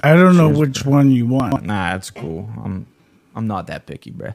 I don't know which bro. one you want. Nah, it's cool. I'm I'm not that picky, bruh.